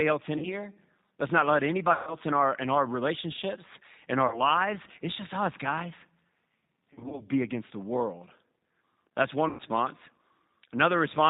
else in here. Let's not let anybody else in our, in our relationships, in our lives. It's just us, guys. And we'll be against the world. That's one response. Another response